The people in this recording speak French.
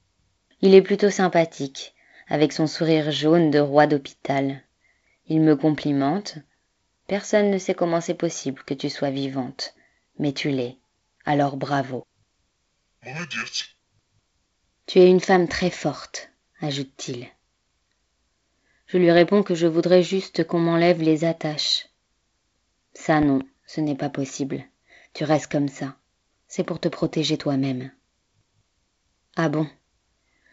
Il est plutôt sympathique, avec son sourire jaune de roi d'hôpital. Il me complimente. Personne ne sait comment c'est possible que tu sois vivante, mais tu l'es. Alors bravo. Tu es une femme très forte, ajoute-t-il. Je lui réponds que je voudrais juste qu'on m'enlève les attaches. Ça non, ce n'est pas possible. Tu restes comme ça. C'est pour te protéger toi-même. Ah bon